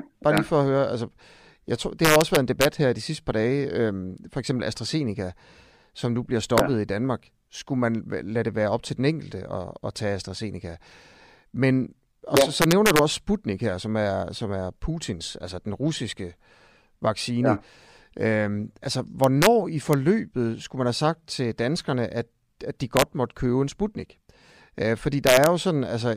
bare lige for at høre. Altså, jeg tror, det har også været en debat her de sidste par dage, øhm, for eksempel AstraZeneca, som nu bliver stoppet ja. i Danmark. Skulle man lade det være op til den enkelte at, at tage AstraZeneca? Men og ja. så, så nævner du også Sputnik her, som er, som er Putins, altså den russiske vaccine. Ja. Øhm, altså, hvornår i forløbet skulle man have sagt til danskerne, at, at de godt måtte købe en Sputnik? Øh, fordi der er jo sådan, altså,